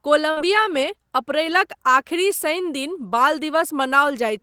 कोलम्बियामे अप्रैलक आखिरी शनि दिन बाल दिवस मनाओल जाइत